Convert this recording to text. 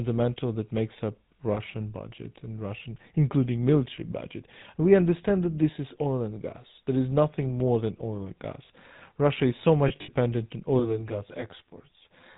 fundamental that makes up Russian budget and Russian, including military budget. We understand that this is oil and gas. There is nothing more than oil and gas. Russia is so much dependent on oil and gas exports.